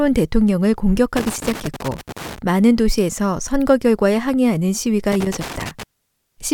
대통령을 공격하기 시작했고 많은 도시에서 선거 결과에 항의하는 시위가 이어졌다.